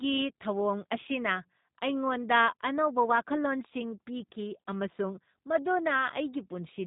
ꯊꯧꯑꯣꯡ ꯑꯁꯤꯅ ꯑꯩꯉꯣꯟꯗ ꯑꯅꯧꯕ ꯋꯥꯈꯜꯂꯣꯟꯁꯤꯡ ꯄꯤꯈꯤ ꯑꯃꯁꯨꯡ ꯃꯗꯨꯅ ꯑꯩꯒꯤ ꯄꯨꯟꯁꯤꯗ